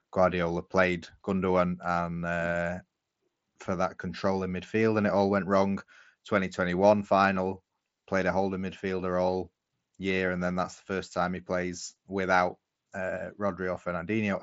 Guardiola played Gundogan and uh, for that control in midfield, and it all went wrong. 2021 final, played a holding midfielder all year, and then that's the first time he plays without uh, Rodri or Fernandinho,